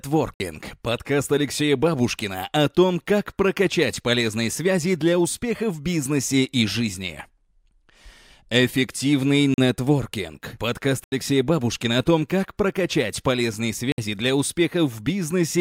нетворкинг. Подкаст Алексея Бабушкина о том, как прокачать полезные связи для успеха в бизнесе и жизни. Эффективный нетворкинг. Подкаст Алексея Бабушкина о том, как прокачать полезные связи для успеха в бизнесе